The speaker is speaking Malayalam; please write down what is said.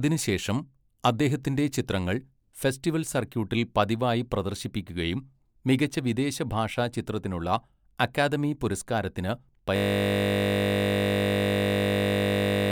അതിനുശേഷം, അദ്ദേഹത്തിന്റെ ചിത്രങ്ങൾ ഫെസ്റ്റിവൽ സർക്യൂട്ടിൽ പതിവായി പ്രദർശിപ്പിക്കുകയും മികച്ച വിദേശഭാഷാ ചിത്രത്തിനുള്ള അക്കാദമി പുരസ്കാരത്തിന്